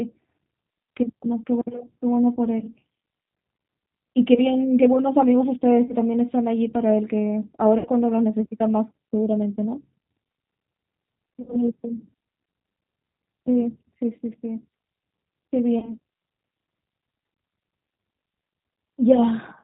qué bueno, qué bueno, qué bueno por él. Y qué bien, qué buenos amigos ustedes también están allí para él, que ahora cuando los necesita más, seguramente, ¿no? Bonito. Sí, sí, sí, sí. Qué bien. Ya,